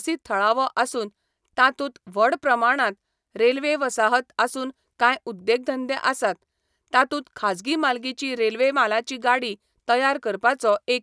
थळावो आसून तातूंत व्हड प्रमाणांत रेल्वे वसाहत आसून कांय उद्देगधंदे आसात, तातूंत खाजगी मालकीचो रेल्वे मालाची गाडी तयार करपाचो